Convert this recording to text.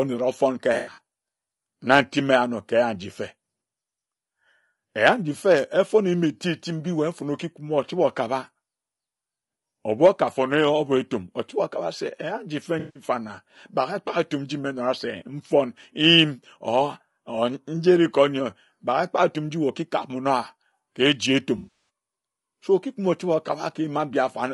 onora ofon ka eya na ntima anor ka eya nji mfe eya nji mfe efon ebin eti eti mbi wae mfone okikumi ochibe okara, ebu okar fone obor etum ochibi okara se eya nji mfe mfana baka ekpage etum nji mme menghe se mfon eyim or njere kor onyoer baga ekpage etum nji wae okikam mmmon owa keji etum